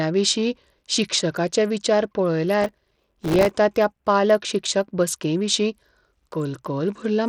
भुरग्याविशीं शिक्षकाचे विचार पळयल्यार येता त्या पालक शिक्षक बसकेविशीं कलकल भरला